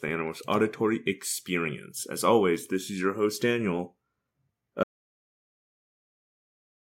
the Animorphs Auditory Experience. As always, this is your host, Daniel. Uh, episode.